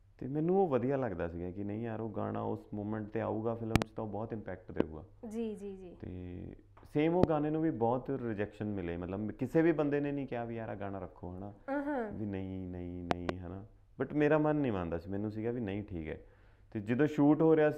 ਤੇ ਮੈਨੂੰ ਉਹ ਵਧੀਆ ਲੱਗਦਾ ਸੀਗਾ ਕਿ ਨਹੀਂ ਯਾਰ ਉਹ ਗਾਣਾ ਉਸ ਮੂਮੈਂਟ ਤੇ ਆਊਗਾ ਫਿਲਮ 'ਚ ਤਾਂ ਬਹੁਤ ਇੰਪੈਕਟ ਦੇਊਗਾ ਜੀ ਜੀ ਜੀ ਤੇ ਸੇਮ ਉਹ ਗਾਣੇ ਨੂੰ ਵੀ ਬਹੁਤ ਰਿਜੈਕਸ਼ਨ ਮਿਲੇ ਮਤਲਬ ਕਿਸੇ ਵੀ ਬੰਦੇ ਨੇ ਨਹੀਂ ਕਿਹਾ ਵੀ ਯਾਰ ਆ ਗਾਣਾ ਰੱਖੋ ਹਨਾ ਵੀ ਨਹੀਂ ਨਹੀਂ ਨਹੀਂ ਹਨਾ ਬਟ ਮੇਰਾ ਮਨ ਨਹੀਂ ਮੰਨਦਾ ਸੀ ਮੈਨੂੰ ਸੀਗਾ ਵੀ ਨਹੀਂ ਠੀਕ ਹੈ ਤੇ ਜਦੋਂ ਸ਼ੂਟ ਹੋ ਰਿਹਾ